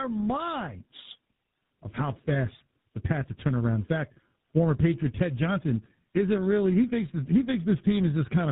minds of how fast the Pats have turned around. In fact, former Patriot Ted Johnson isn't really he thinks that he thinks this team is just kind